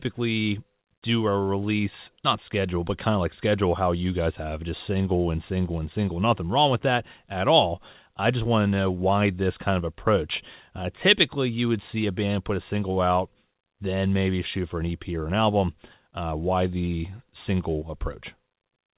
typically do a release, not schedule, but kind of like schedule how you guys have, just single and single and single. Nothing wrong with that at all. I just want to know why this kind of approach. Uh, typically, you would see a band put a single out, then maybe shoot for an EP or an album. Uh, why the single approach?